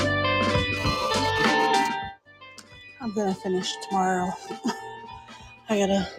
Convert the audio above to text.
gonna finish tomorrow. I gotta